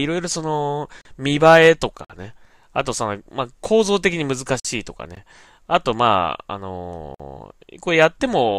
いろいろその、見栄えとかね、あとその、まあ、構造的に難しいとかね、あと、まあ、あのー、これやっても、